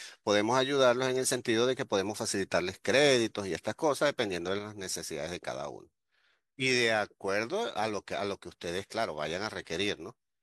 podemos ayudarlos en el sentido de que podemos facilitarles créditos y estas cosas dependiendo de las necesidades de cada uno. Y de acuerdo a lo que, a lo que ustedes, claro, vayan a requerir, ¿no?